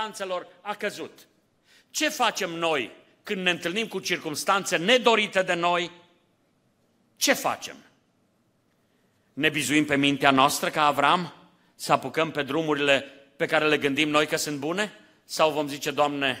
a căzut. Ce facem noi când ne întâlnim cu circumstanțe nedorite de noi? Ce facem? Ne bizuim pe mintea noastră ca Avram? Să apucăm pe drumurile pe care le gândim noi că sunt bune? Sau vom zice, Doamne,